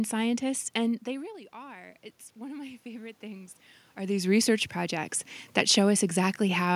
scientists, and they really are. It's one of my favorite things are these research projects that show us exactly how